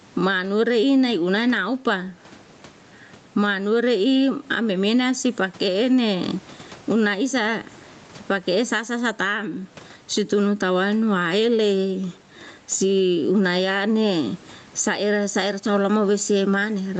manure inei naopa, manuwe re'i amemena si pake'e ne una isa si pake'e sasa satam, si tunu tawaen waele, si unayane, saera saer solomo sesiye mane,